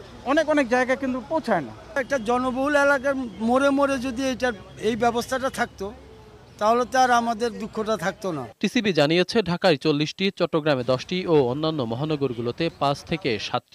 অনেক অনেক জায়গা কিন্তু পৌঁছায় না একটা জনবহুল এলাকার মোড়ে মোড়ে যদি এটা এই ব্যবস্থাটা থাকতো তাহলে তো আর আমাদের দুঃখটা থাকতো না টিসিবি জানিয়েছে ঢাকায় চল্লিশটি চট্টগ্রামে দশটি ও অন্যান্য মহানগরগুলোতে পাঁচ থেকে সাতটি